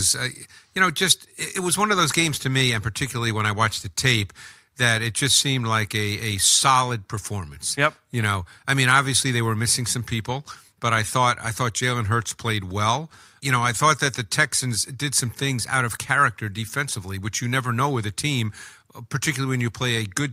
was uh, you know just it was one of those games to me and particularly when i watched the tape that it just seemed like a, a solid performance yep you know i mean obviously they were missing some people but I thought I thought Jalen Hurts played well. You know, I thought that the Texans did some things out of character defensively, which you never know with a team. Particularly when you play a good